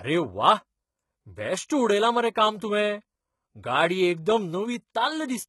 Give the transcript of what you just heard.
आरे व्वा! बॅश्ट उडयलां मरे काम तुवें. गाडी एकदम नवीताल्ल दिसता!